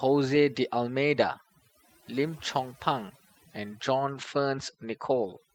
Jose D'Almeida Lim Chong Pang and John Fearns Nicoll